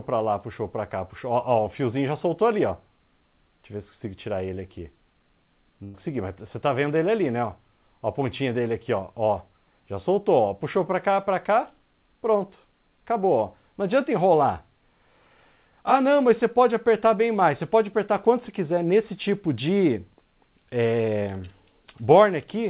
para lá, puxou para cá, puxou. Ó, ó, o fiozinho já soltou ali, ó. Deixa eu ver se consigo tirar ele aqui. Não consegui, mas você tá vendo ele ali, né? Ó, ó a pontinha dele aqui, ó. ó. Já soltou, ó. Puxou para cá, para cá. Pronto. Acabou, ó. Não adianta enrolar. Ah, não, mas você pode apertar bem mais. Você pode apertar quanto você quiser nesse tipo de é, borne aqui.